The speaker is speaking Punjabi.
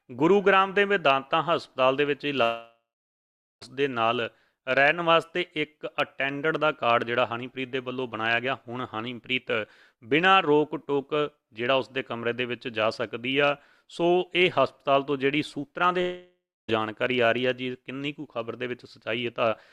ਗੁਰੂਗ੍ਰਾਮ ਦੇ ਵਿਦਾਂਤਾ ਹਸਪਤਾਲ ਦੇ ਵਿੱਚ ਇਲਾਜ ਉਸ ਦੇ ਨਾਲ ਰਹਿਣ ਵਾਸਤੇ ਇੱਕ ਅਟੈਂਡੈਂਟ ਦਾ ਕਾਰਡ ਜਿਹੜਾ ਹਨੀਪ੍ਰੀਤ ਦੇ ਵੱਲੋਂ ਬਣਾਇਆ ਗਿਆ ਹੁਣ ਹਨੀਪ੍ਰੀਤ ਬਿਨਾਂ ਰੋਕ ਟੋਕ ਜਿਹੜਾ ਉਸ ਦੇ ਕਮਰੇ ਦੇ ਵਿੱਚ ਜਾ ਸਕਦੀ ਆ ਸੋ ਇਹ ਹਸਪਤਾਲ ਤੋਂ ਜਿਹੜੀ ਸੂਤਰਾਂ ਦੇ ਜਾਣਕਾਰੀ ਆ ਰਹੀ ਆ ਜੀ ਕਿੰਨੀ ਕੁ ਖਬਰ ਦੇ ਵਿੱਚ ਸਚਾਈ ਹੈ ਤਾਂ